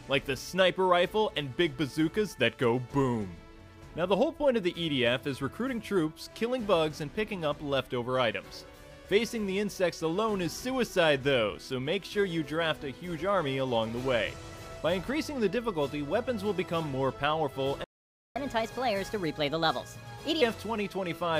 like the sniper rifle and big bazookas that go boom. Now the whole point of the EDF is recruiting troops, killing bugs, and picking up leftover items. Facing the insects alone is suicide though, so make sure you draft a huge army along the way. By increasing the difficulty, weapons will become more powerful and entice players to replay the levels. EDF 2025